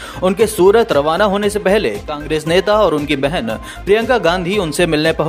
उनके सूरत रवाना होने से पहले कांग्रेस नेता और उनकी बहन प्रियंका गांधी उनसे मिलने